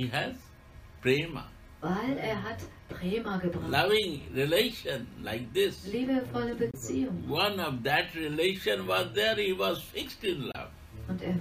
he has? Prema. Weil er hat Prema gebracht. Loving relation like this. Liebevolle Beziehung. One of that relation was there, he was fixed in love. Und er